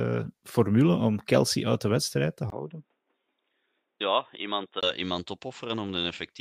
formule om Kelsey uit de wedstrijd te houden? Ja, iemand, eh, iemand opofferen om een effectief